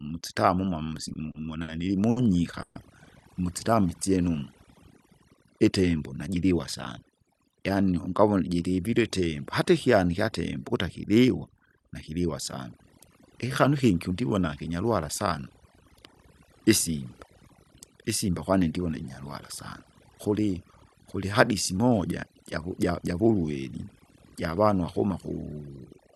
msitamumwa msi- mmu- mnanili munyika, msitame isyenu umu, itembo najiriwa sana, yaani ungavone jirivirwe tembo, hata ikyana ikyatembo, ukuta kiliwa, nakiliwa sana, ikikanu ikingi undivona kinyaruhara sana, isimba, isimba kwane ndivona jinyaruhara sana, kuli- kulihadisi moja jaku- ja- javuluweli, javanu wakuma kuu-